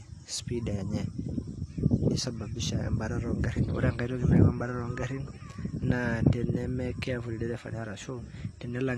speed enye ni sababisha embatata ongarin ,ore enkai toki nisababisha embatata ongarin naa